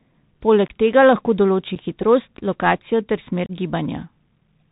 Poleg tega lahko določi hitrost, lokacijo ter smer gibanja.